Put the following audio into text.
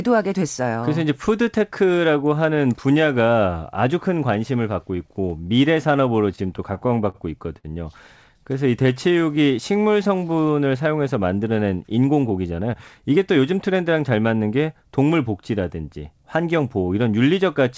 대두하게 됐어요. 그래서 이제 푸드테크라고 하는 분야가 아주 큰 관심을 받고 있고 미래 산업으로 지금 또 각광받고 있거든요. 그래서 이 대체육이 식물 성분을 사용해서 만들어낸 인공 고기잖아요. 이게 또 요즘 트렌드랑 잘 맞는 게 동물 복지라든지 환경 보호 이런 윤리적 가치